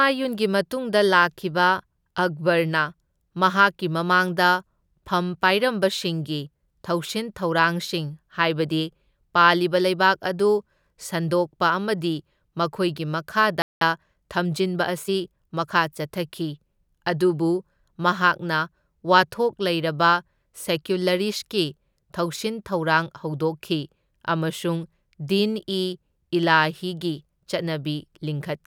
ꯍꯨꯃꯥꯌꯨꯟꯒꯤ ꯃꯇꯨꯡꯗ ꯂꯥꯛꯈꯤꯕ ꯑꯛꯕꯔꯅ ꯃꯍꯥꯛꯀꯤ ꯃꯃꯥꯡꯗ ꯐꯝ ꯄꯥꯏꯔꯃꯕꯁꯤꯡꯒꯤ ꯊꯧꯁꯤꯟ ꯊꯧꯔꯥꯡꯁꯤꯡ ꯍꯥꯏꯕꯗꯤ ꯄꯥꯜꯂꯤꯕ ꯂꯩꯕꯥꯛ ꯑꯗꯨ ꯁꯟꯗꯣꯛꯄ ꯑꯃꯗꯤ ꯃꯈꯣꯏꯒꯤ ꯃꯈꯥꯗ ꯊꯝꯖꯤꯟꯕ ꯑꯁꯤ ꯃꯈꯥ ꯆꯠꯊꯈꯤ, ꯑꯗꯨꯕꯨ ꯃꯍꯥꯛꯅ ꯋꯥꯊꯣꯛ ꯂꯩꯔꯕ ꯁꯦꯀ꯭ꯌꯨꯂꯔꯤꯁꯠꯀꯤ ꯊꯧꯁꯤꯟ ꯊꯧꯔꯥꯡ ꯍꯧꯗꯣꯛꯈꯤ ꯑꯃꯁꯨꯡ ꯗꯤꯟ ꯏ ꯏꯂꯥꯍꯤꯒꯤ ꯆꯠꯅꯕꯤ ꯂꯤꯡꯈꯠꯈꯤ꯫